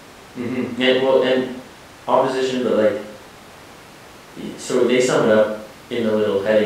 Mm-hmm. And, well, and opposition, but like, so they sum it up in the little heading